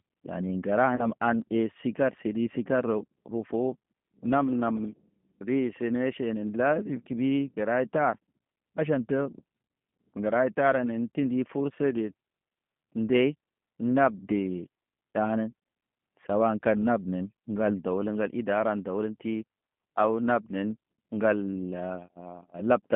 Yani ŋgera nam an e si kar si e si karo. Ro fo nam- nam Ri sene ʃene labib kibi gəra tar, aʃan te, gəray tara nen tindi fu se de. Nde nab de, daɾen. Sawa an ka nab nen, ŋgal dow lo ŋgal ida ran daw loti. Aw nab nen ŋgal, lab ta